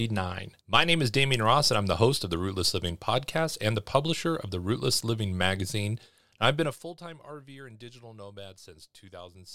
79. My name is Damien Ross and I'm the host of the Rootless Living Podcast and the publisher of the Rootless Living Magazine. I've been a full time RVer and digital nomad since 2017.